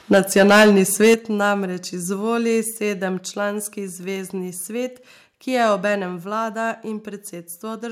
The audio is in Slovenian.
Nacionalni svet namreč izvoli sedemčlanski Zvezni svet, ki je obenem vlada in predsedstvo